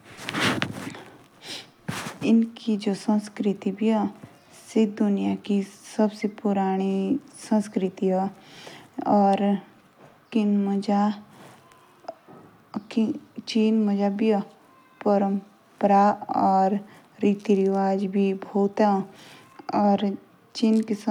इनकी जो संस्कृति भी ए। सेई दुनिया की सबसे पुरानी संस्कृति। या जिन मुझ परम्परा या रीति रिवाज़ भी बहुत पुराने हैं।